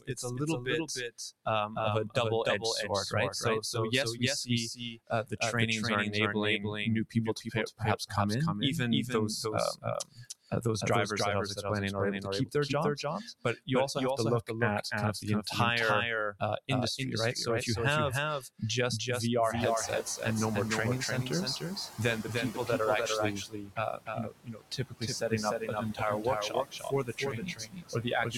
it's it's a little bit um, of a double-edged sword, right? So so yes, we see uh, the trainings are enabling new people to pay, perhaps come in, even those. Um, uh, those drivers that I was explaining are able to keep their jobs, but you also have to look at kind of the entire uh, industry, right? So if you have just VR headsets and no more training centers, then the people that are actually, uh, you know, typically setting up an entire workshop for the trainees or the